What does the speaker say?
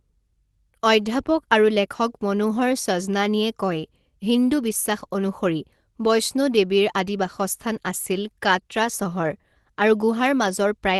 অধ্যাপক আৰু লেখক মনোহৰ সজনানীয়ে কয়, হিন্দু বিশ্বাস অনুসৰি, বৈষ্ণো দেৱীৰ আদি বাসস্থান আছিল কাটৰা চহৰ আৰু গুহাৰ মাজৰ প্ৰায়